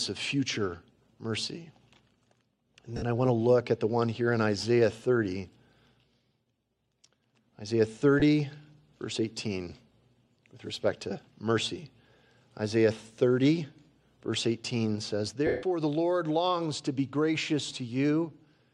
of future mercy. And then I want to look at the one here in Isaiah 30. Isaiah 30, verse 18, with respect to mercy. Isaiah 30, verse 18 says, Therefore the Lord longs to be gracious to you,